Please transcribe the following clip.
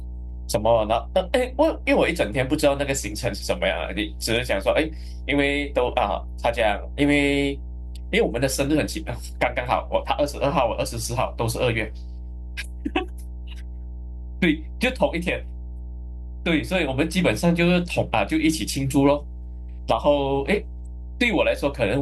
什么，然后但诶，我因为我一整天不知道那个行程是什么样的，你只是想说，诶，因为都啊，她讲，因为因为我们的生日很奇，刚刚好，我她二十二号，我二十四号，都是二月，对，就同一天，对，所以我们基本上就是同啊，就一起庆祝咯。然后诶，对我来说，可能